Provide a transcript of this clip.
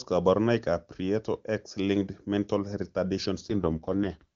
kaborunoik ab prieto x linked mental retardation syndrome ko ne?